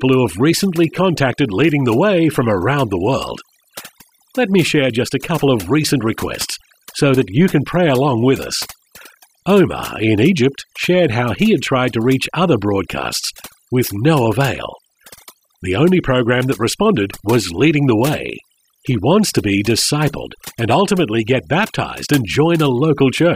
who have recently contacted Leading the Way from around the world. Let me share just a couple of recent requests so that you can pray along with us. Omar in Egypt shared how he had tried to reach other broadcasts with no avail. The only program that responded was Leading the Way. He wants to be discipled and ultimately get baptized and join a local church.